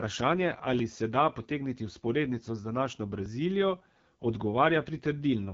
vprašanje, ali se da potegniti vzporednico z današnjo Brazilijo, odgovarja pritrdilno.